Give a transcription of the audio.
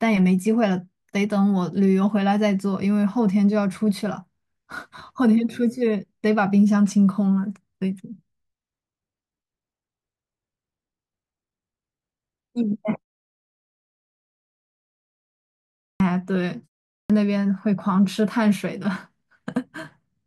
但也没机会了，得等我旅游回来再做，因为后天就要出去了，后天出去得把冰箱清空了，所以就嗯，哎，对，在那边会狂吃碳水的，